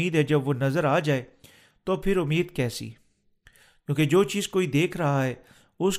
امید ہے جب وہ نظر آ جائے تو پھر امید کیسی کیونکہ جو چیز کوئی دیکھ رہا ہے اس